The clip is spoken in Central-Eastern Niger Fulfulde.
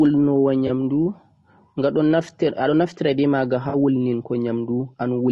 wulnowo nyamdu do naftira beh magha ha wulwilgo nyamdu beh